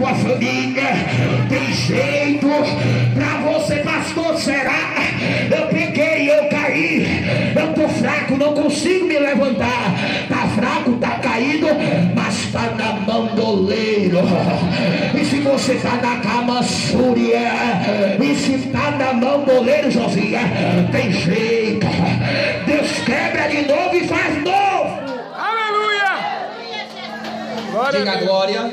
tua família, tem jeito para você, pastor. Será? Eu peguei, eu caí, eu tô fraco, não consigo me levantar. Tá fraco, tá caído, mas tá na mão do leiro. E se você tá na cama súria, e se tá na mão do leiro, Josinha, tem jeito. Glória Diga glória.